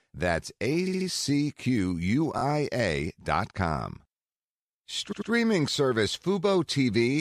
That's A C Q U I A dot com. Streaming service Fubo TV